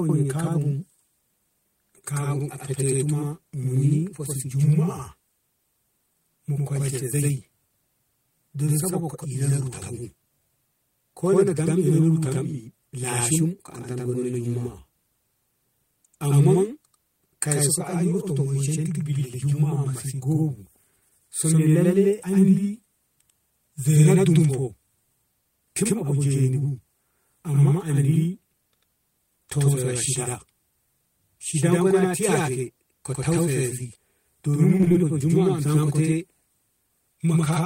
awan ye kaban kabun a feteti ma muni fesi jumma`a mu kolsha zei don sabok ko ina ruta bu ko na damde na ruta i lashim ka anta gonna jumma`a amman kaiso ka aiyoto menshenti billa jummaa masi gobu somyya lalle andi zena dunfo tin abu jeni bu amma andi tosa rashida shidanku na tiyyake ko tausayya si domin munafa jumma`a mu tankwate ma ka